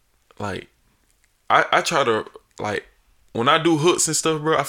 like I I try to like when I do hooks and stuff, bro. I